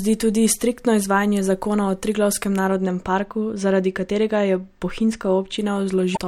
zdi tudi striktno izvajanje zakona o Triglavskem narodnem parku, zaradi katerega je bohinjska občina vložila